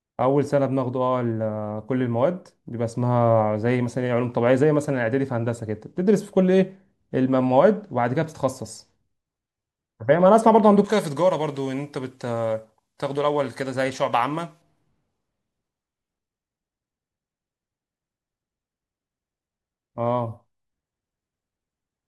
اول سنه بناخده اه ال- كل المواد بيبقى اسمها زي مثلا ايه علوم طبيعيه زي مثلا اعدادي في هندسه كده بتدرس في كل ايه الم- المواد وبعد كده بتتخصص فاهم انا اسمع برضو عندكم كده في تجاره برضو ان انت بت تاخدوا الاول كده زي شعب عامه اه